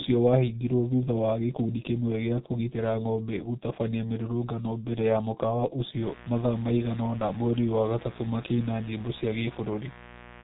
ũcio wahingirwo thutha wa gĩkundĩ kĩmwe gĩa kũgitĩra ng'ombe gũtabania mĩrũrũngano mbere ya mũkawa ũcio mathaa maigana ona mweri wa wagatatu makĩĩna nyĩmbo cia gĩbũrũri